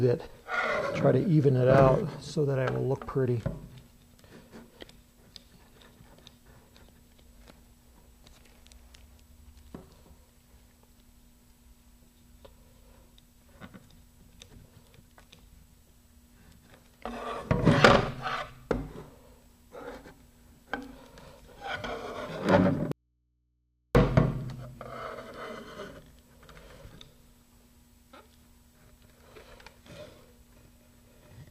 it, try to even it out so that I will look pretty.